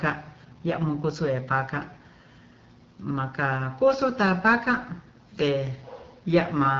ya'mokusuwepaka maka kosuta paka te'ya'ma